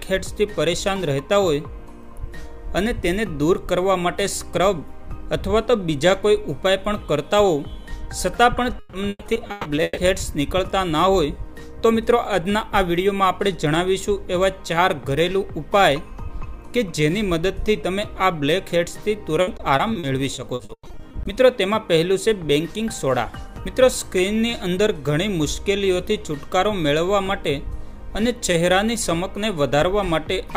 હેડ્સથી પરેશાન રહેતા હોય અને તેને દૂર કરવા માટે સ્ક્રબ અથવા તો બીજા કોઈ ઉપાય પણ કરતા હો છતાં પણ તેમનાથી આ બ્લેક હેડ્સ નીકળતા ના હોય તો મિત્રો આજના આ વિડીયોમાં આપણે જણાવીશું એવા ચાર ઘરેલું ઉપાય કે જેની મદદથી તમે આ બ્લેક હેડ્સથી તુરંત આરામ મેળવી શકો છો મિત્રો તેમાં પહેલું છે બેન્કિંગ સોડા મિત્રો સ્ક્રીનની અંદર ઘણી મુશ્કેલીઓથી છુટકારો મેળવવા માટે અને ચહેરાની ચમકને વધારવા માટે